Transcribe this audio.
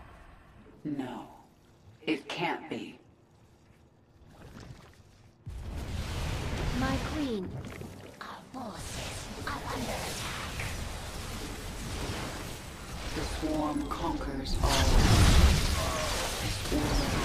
conquers all.